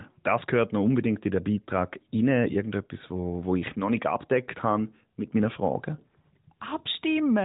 das gehört noch unbedingt in den Beitrag rein. Irgendetwas, wo, wo ich noch nicht abdeckt habe mit meinen Fragen. Abstimmen!